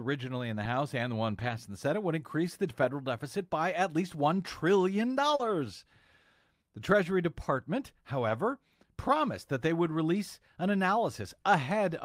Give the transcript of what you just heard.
originally in the House and the one passed in the Senate, would increase the federal deficit by at least $1 trillion. The Treasury Department, however, promised that they would release an analysis ahead